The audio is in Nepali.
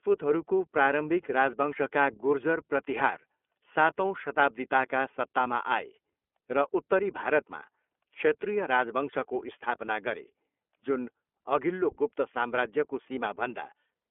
राजपूतहरूको प्रारम्भिक राजवंशका गुर्जर प्रतिहार सातौँ शताब्दीताका सत्तामा आए र उत्तरी भारतमा क्षत्रीय राजवंशको स्थापना गरे जुन अघिल्लो गुप्त साम्राज्यको सीमाभन्दा